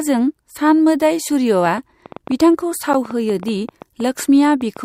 सान मोदाय सूर्यआ बिथांखौ साव होयो दि लक्ष्मीआ बिखौ